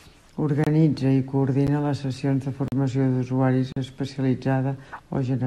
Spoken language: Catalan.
Organitza i coordina les sessions de formació d'usuaris especialitzada o